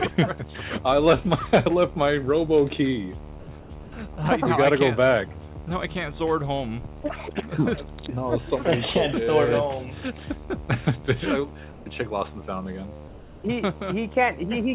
The I left my I left my robo key. No, we gotta go back. No, I can't sword home. no, somebody I can't Zord home. check lost and found again. he he can't he, he